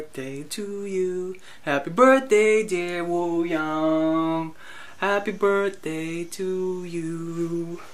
birthday to you, happy birthday dear Wooyoung. happy birthday to you.